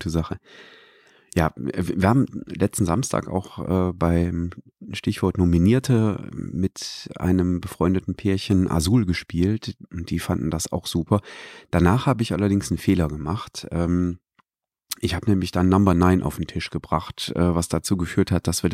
Sache. Ja, wir haben letzten Samstag auch äh, beim Stichwort Nominierte mit einem befreundeten Pärchen Azul gespielt. und Die fanden das auch super. Danach habe ich allerdings einen Fehler gemacht. Ähm, ich habe nämlich dann Number 9 auf den Tisch gebracht, äh, was dazu geführt hat, dass wir